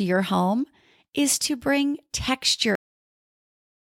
your home is to bring texture